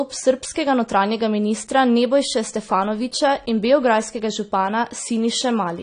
srbskega notranjega ministra Nebojše Stefanovića in beograjskega župana Siniše Malija.